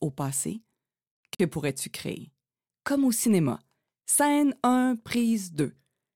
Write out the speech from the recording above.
au passé? Que pourrais-tu créer? Comme au cinéma, scène 1, prise 2.